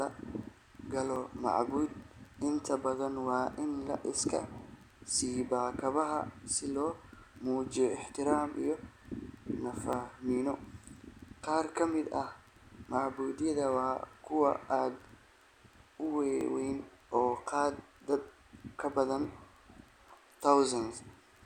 waa liska siiba kabaha, waa kuwa aad uweyn, oo qaada dad badan.